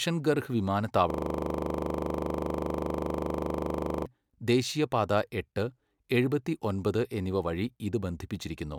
കിഷൻഗർഹ് വിമാനത്താവളം, ദേശീയപാത എട്ട്, എഴുപത്തി ഒൻപത് എന്നിവ വഴി ഇത് ബന്ധിപ്പിച്ചിരിക്കുന്നു.